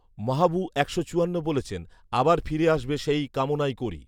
মাহবু একশো চুয়ান্ন বলেছেন, আবার ফিরে আসবে সেই কামনাই করি